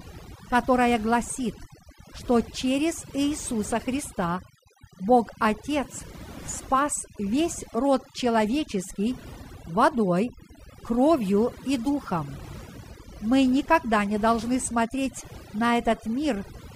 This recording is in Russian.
которая гласит, что через Иисуса Христа Бог Отец спас весь род человеческий водой, кровью и духом. Мы никогда не должны смотреть на этот мир,